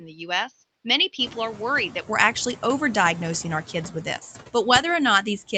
in the US? Many people are worried that we're actually overdiagnosing our kids with this. But whether or not these kids